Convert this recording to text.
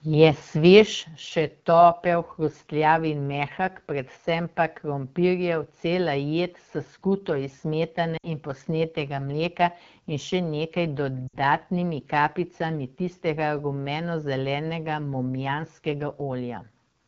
Je svež, še topel, hrustljav in mehek, predvsem pa krompirjev, cela jed, s skuto iz smetane posnetega mleka in še nekaj dodatnimi kapljicami tistega rumenozelenega momjanskega olja.